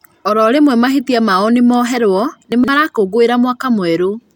Oro rĩmwe mahĩtia mao nĩmoherwo, nĩmarakũngũĩra mwaka mwerũ